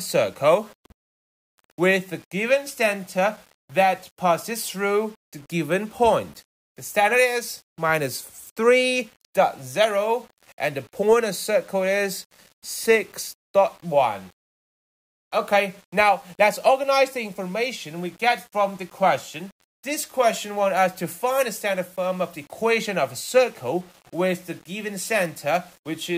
a circle with the given center that passes through the given point. The standard is minus 3.0 and the point of circle is 6.1. Okay, now let's organize the information we get from the question. This question wants us to find the standard form of the equation of a circle with the given center, which